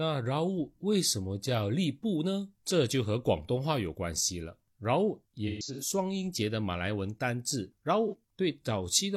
那饶务为什么叫利布呢？这就和广东话有关系了。饶务也是双音节的马来文单字，饶对早期的